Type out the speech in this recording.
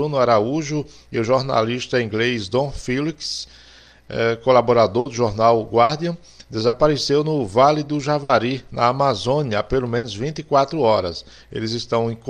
Araújo, e o jornalista inglês Don Felix é, colaborador do jornal Guardian, desapareceu no Vale do Javari, na Amazônia, há pelo menos 24 horas. Eles estão